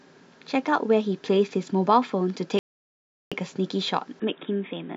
check out where he placed his mobile phone to take a sneaky shot make him famous